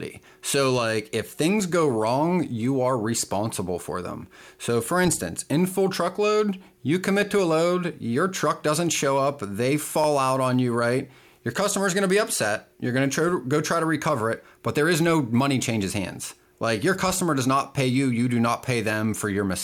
So, like, if things go wrong, you are responsible for them. So, for instance, in full truckload, you commit to a load, your truck doesn't show up, they fall out on you, right? Your customer's gonna be upset. You're gonna try, go try to recover it, but there is no money changes hands. Like, your customer does not pay you, you do not pay them for your